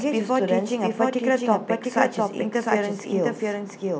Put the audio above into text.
engage her students before teaching A particular topic such as interference